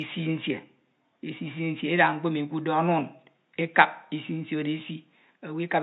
isi nsie, isi isi nsie eda mkpo emi ekudde ọnun ekap isi nsie oro esi owu Ikap